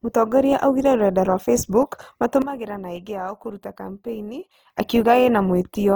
Mũtongoria augire rũrenda rwa facebook , matumagira na aingĩ ao kũruta kampeni ,akiuga ĩna "mwĩtĩo"